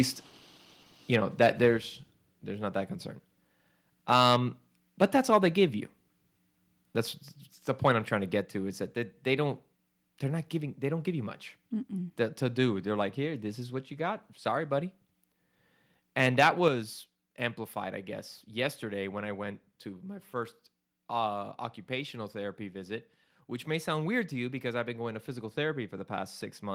least you know that there's there's not that concern um, but that's all they give you. That's the point I'm trying to get to is that they, they don't they're not giving they don't give you much to, to, do they're like here this is what you got sorry buddy and that was amplified i guess yesterday when i went to my first uh, occupational therapy visit which may sound weird to you because i've been going to physical therapy for the past six